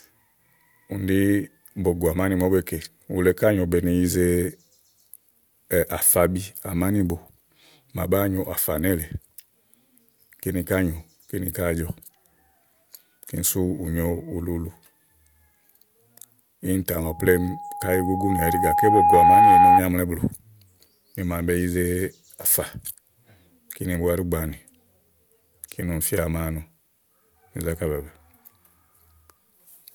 úni ɖí bògò ámánì máa ówó be kè ule ká nyòo be ni yize àfabi àmánìbo màa bàáa nyo àfà nélèe. kíni ká nyòo kíni ká àá jɔ kíni súù nyo ulu ulu íìntã lɔ lɔ plémú káyi ugúgúnì ɛɖíì gàké bògò àmánì nyaàmlɛ blù nì màa be yize àfà kíni búá ɖi ùgbà ani kíni ɔmi fíà nàáa nɔ bi zákà bɛ̀ɛ̀ɛ̀bɛ.